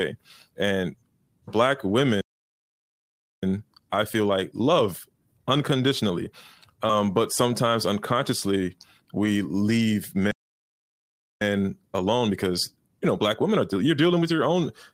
And black women, I feel like love unconditionally. Um, but sometimes unconsciously we leave men alone because you know black women are de- you're dealing with your own